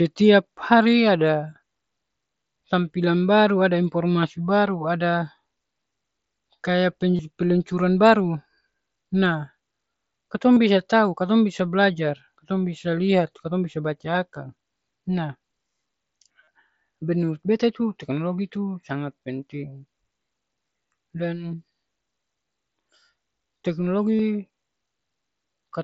setiap hari ada tampilan baru, ada informasi baru, ada kaya penyus- peluncuran baru. Nah, katong bisa tau, katong bisa blajar. Katong bisa liat, katong bisa baca akang. Nah, menurut beta itu teknologi tu sangat penting. Dan teknologi